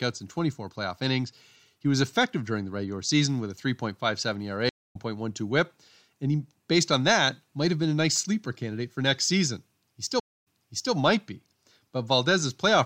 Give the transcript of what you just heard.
and 24 playoff innings. He was effective during the regular season with a 3.57 ERA 1.12 whip. And he, based on that, might have been a nice sleeper candidate for next season. He still might be, but Valdez's playoff